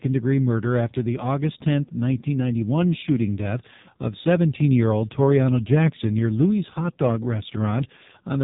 degree murder after the August 10, 1991 shooting death of 17 year old Toriano Jackson near Louis Hot Dog Restaurant on the